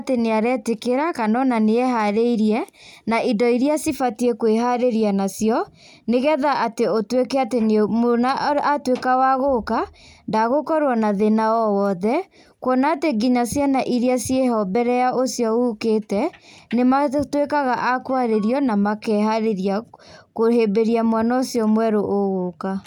atĩ nĩaretĩkĩra kana ona nĩeharĩirie na indo iria cibatie kwĩharĩria nacio, nigetha atĩ ũtuĩke atĩ mwana atuĩka wa gũka, ndagũkorwo na thĩna o woothe, kũona atĩ ona ciana iria ciĩho mbere ya ũcio ũkĩte nĩmatuĩkaga a kwarĩrio na makeharĩria kũhĩmbĩria mwana ũcio mwerũ ũgũka.